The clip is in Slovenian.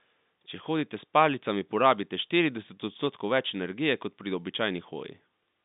Če hodite s palicami, porabite štirideset odstotkov več energije kot pri običajni hoji.